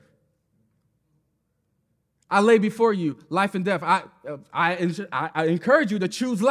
I lay before you life and death. I, uh, I, I encourage you to choose